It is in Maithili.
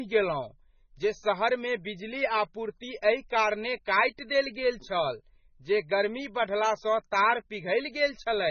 गेलहुँ जे शहरमे बिजली आपूर्ति एहि कारणेँ काटि देल गेल छल जे गर्मी बढ़लासँ तार पिघलि गेल छलैक।